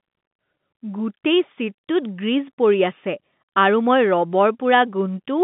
গোটেই ছিটটোত গ্ৰীজ পৰি আছে আৰু মই ৰবৰ পোৰা গোন্ধটোও